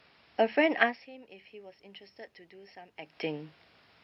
a friend asked him if he was interested to do some acting